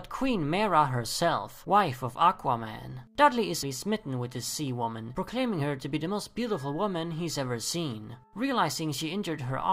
but Queen Mera herself, wife of Aquaman. Dudley is smitten with this sea woman, proclaiming her to be the most beautiful woman he's ever seen. Realizing she injured her